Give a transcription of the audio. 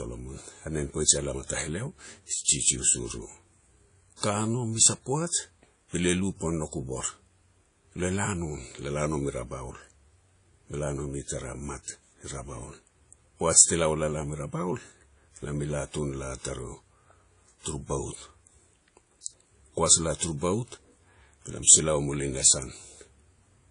Solomon, hanen poaj ya lam a taheleo, ti jijius u ru. Kano mes a poaj, be lia lu pon nouk u bor, "Le la nom, le la nom i Rabaul, me la no mi tara mat i Rabaul." Poaj ti la wal a lam i Rabaul, lam i la tun la turu bout. Koas la turu boat, be lam e sila wa mul i Nissan.